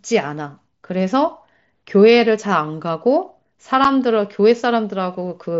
않아. 그래서 교회를 잘 안 가고 사람들을, 교회 사람들하고 그